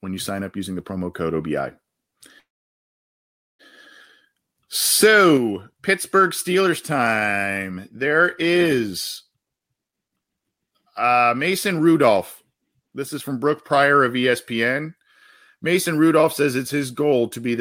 when you sign up using the promo code OBI. So, Pittsburgh Steelers time. There is uh, Mason Rudolph. This is from Brooke Pryor of ESPN. Mason Rudolph says it's his goal to be the